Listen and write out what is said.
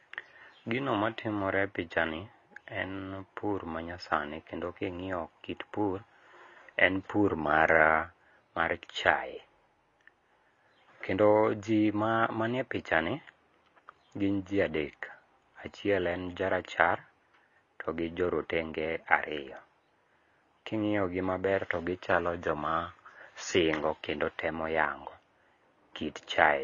Gino matimore e pichani en pur manyasani, kendo ka ingíyo kit pur en pur mar mar chae. Kendo ji ma manie picha ni gin ji adek. Achiel en ja rachar, to gi jo rotenge ariyo. Ka ingíyo gi maber to gichalo joma singo kendo temo yango kit chae,